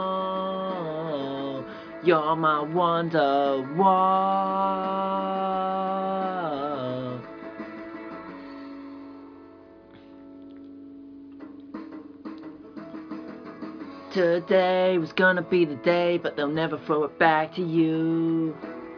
you're my wonder Today was gonna be the day, but they'll never throw it back to you.